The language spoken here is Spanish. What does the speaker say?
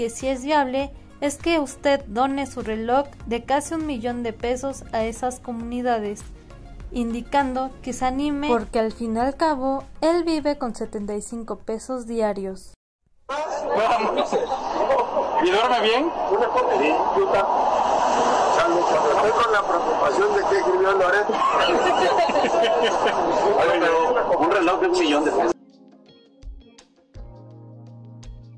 sí es viable es que usted done su reloj de casi un millón de pesos a esas comunidades, indicando que se anime porque al fin y al cabo él vive con 75 pesos diarios. ¿Y duerme bien? Una sí. puta. estoy con la preocupación de que escribió Loreto. un reloj de un millón de pesos.